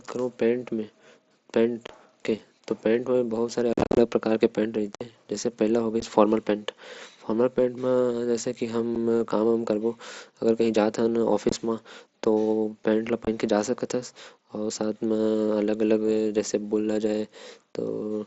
अलग पहिने जाथे। लोग मन जीन्स पहिनथे। जो ओमन के रोज के जिंदगी म काम आथे। लोग मन फॉर्मल पतलून भी पहिनथे। जो दफ्तर जात समय पहेनल जायेल।